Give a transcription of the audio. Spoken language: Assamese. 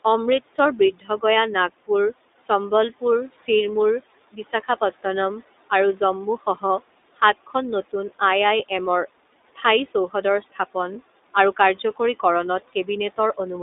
অমৃতচৰ বৃদ্ধগয়া নাগপুৰ সম্বলপুৰ ছিৰমুৰ বিশাখাপট্টনম আৰু জম্মুসহ সাতখন নতুন আই আই এমৰ স্থায়ী চৌহদৰ স্থাপন আৰু কাৰ্যকৰীকৰণত কেবিনেটৰ